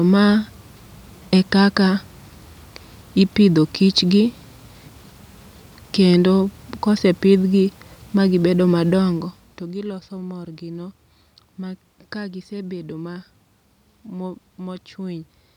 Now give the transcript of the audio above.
ma e kaka ipidho kich gi, kendo kosepidh gi magibedo madongo to giloso morgi no. Ma ka gise bedo mochwiny,